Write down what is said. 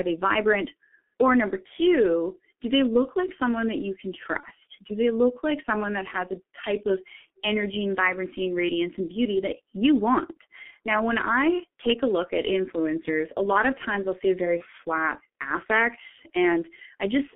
they vibrant? Or number two, do they look like someone that you can trust? Do they look like someone that has a type of energy and vibrancy and radiance and beauty that you want. Now, when I take a look at influencers, a lot of times I'll see a very flat affect and I just